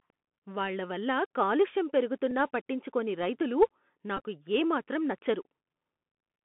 వాళ్ళ వల్ల కాలుష్యం పెరుగుతున్నా పట్టించుకోని రైతులు నాకు ఏ మాత్రం నచ్చరు.